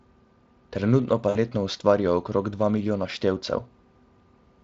Trenutno pa letno ustvarijo okrog dva milijona števcev.